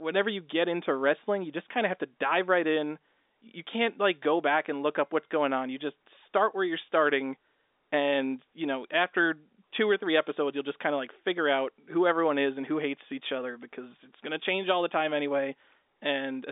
whenever you get into wrestling, you just kind of have to dive right in. You can't like go back and look up what's going on. You just start where you're starting and, you know, after two or three episodes, you'll just kind of like figure out who everyone is and who hates each other because it's going to change all the time anyway. And